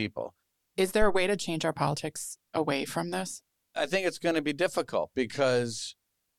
people. Is there a way to change our politics away from this? I think it's going to be difficult because